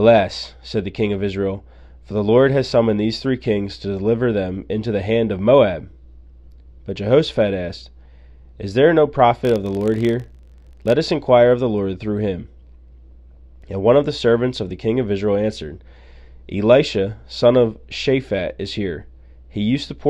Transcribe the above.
Alas, said the king of Israel, for the Lord has summoned these three kings to deliver them into the hand of Moab. But Jehoshaphat asked, Is there no prophet of the Lord here? Let us inquire of the Lord through him. And one of the servants of the king of Israel answered, Elisha, son of Shaphat, is here. He used to pour